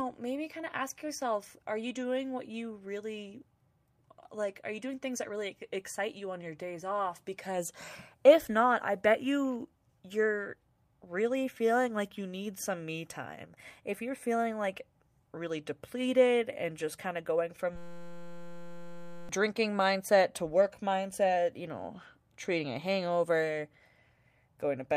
know, maybe kind of ask yourself, are you doing what you really like are you doing things that really excite you on your days off because if not, I bet you you're really feeling like you need some me time. If you're feeling like really depleted and just kind of going from drinking mindset to work mindset, you know, treating a hangover, going to bed